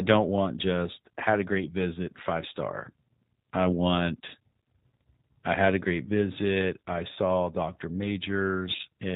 don't want just had a great visit, five star. I want I had a great visit. I saw Dr. Majors